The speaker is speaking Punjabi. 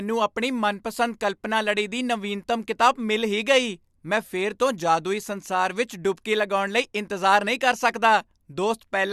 ਮੈਨੂੰ ਆਪਣੀ ਮਨਪਸੰਦ ਕਲਪਨਾ ਲੜੀ ਦੀ ਨਵੀਨਤਮ ਕਿਤਾਬ ਮਿਲ ਹੀ ਗਈ ਮੈਂ ਫਿਰ ਤੋਂ ਜਾਦੂਈ ਸੰਸਾਰ ਵਿੱਚ ਡੁੱਬਕੀ ਲਗਾਉਣ ਲਈ ਇੰਤਜ਼ਾਰ ਨਹੀਂ ਕਰ ਸਕਦਾ! ਦੋਸਤ ਪਹਿਲਾ